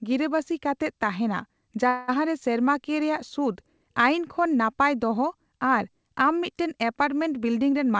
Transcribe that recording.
ᱜᱤᱨᱟᱹ ᱵᱟᱥᱤ ᱠᱟᱛᱮᱜ ᱛᱟᱦᱮᱸᱱᱟ ᱡᱟᱦᱟᱸᱨᱮ ᱥᱮᱨᱢᱟᱠᱤᱭᱟᱹ ᱨᱮᱭᱟᱜ ᱥᱩᱫᱽ ᱟᱹᱭᱤᱱ ᱠᱷᱚᱱ ᱱᱟᱯᱟᱭ ᱫᱚᱦᱚ ᱟᱨ ᱟᱢ ᱢᱤᱫᱴᱟᱝ ᱮᱯᱟᱨᱴᱢᱮᱱᱴ ᱵᱤᱞᱰᱤᱝ ᱨᱮᱱ